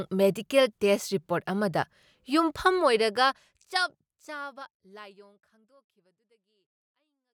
medical test report ꯑꯃꯗ ꯌꯨꯝꯐꯝ ꯑꯣꯏꯔꯒ ꯆꯞ ꯆꯥꯕ ꯂꯥꯏꯑꯣꯡ ꯈꯪꯗꯣꯛꯈꯤꯕꯗꯨꯗꯒꯤ ꯑꯩ